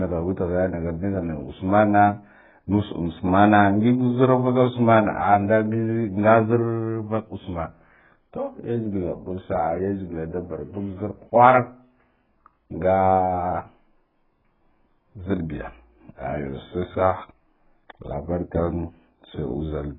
nkha wetekha nakhardi nakha usmana nas usmana ngig nzara voka usmana ngabe nga nzar vaka usman, toh yazegala bu sa'a yazegala da barbag nzar khur nga nzidd biya ayu ai sakhle labarikam.